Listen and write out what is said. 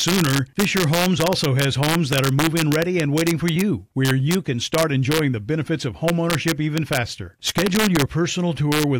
sooner, Fischer Homes also has homes that are move in ready and waiting for you, where you can start enjoying the benefits of homeownership even faster. Schedule your personal tour with